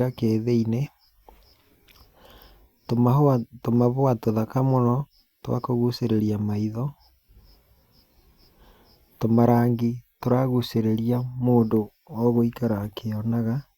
kĩ thĩiniĩ. Tumahũa, tumabũa tũthaka mũno twakũgucĩrĩria maitho. Tũmarangi tũragucĩrĩria mũndũ oo gũikara akĩonaga